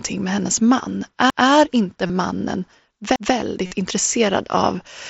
med hennes man. Är inte mannen väldigt intresserad av